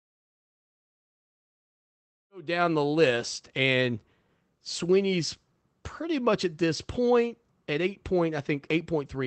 to the league because you go down the list and Swinney's pretty much at this point at eight point, I think eight point three